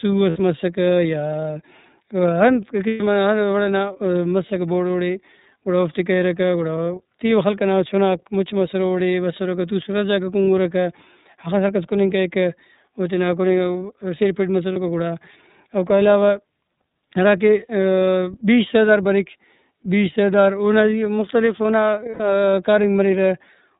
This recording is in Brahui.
سُو ئس مسکہ یا انت قسم ئنا انت وڑ ئنا مسکہ بوڑ اوڑے گڑا اوفتے کریرکہ گڑا تیبہ خلق ئنا چُھناک مُچ مسرہ اوڑے بسرکہ توسرہ اسہ جاگہ کُنگرکہ ہخس ہرکس کُننگ کریکہ او تینا کُننگ سیر پھڈ مسرکہ گڑا۔ اوکا علاوہ ہراکہ بیش سڑدار بریک بیش سرداراونا زیہا مختلف اونا کاریمک مریرہ